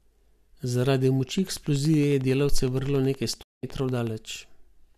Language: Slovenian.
Zaradi moči eksplozije je delavce vrglo nekaj sto metrov daleč.